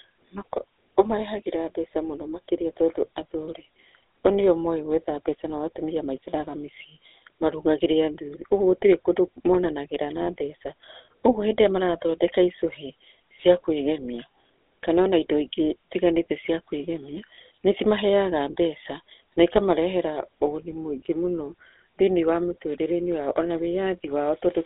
Ũmarehagĩra mbeca mũno makĩria tondũ athuri o nĩo moĩ gwetha mbeca nao atumia maikaraga mĩciĩ marugagĩre athuri, ũguo gũtirĩ kũndũ monanagĩra na mbeca. Ũguo hĩndĩ ĩrĩa marathondeka icũhĩ cia kwĩgemia kana ona indo ingĩ itiganĩte cia kwĩgemia, nĩ cimaheaga mbeca na ikamarehera ũguni mũingĩ mũno thĩinĩ wa mũtũrĩre-inĩ wao ona wĩyathi wao. Tondũ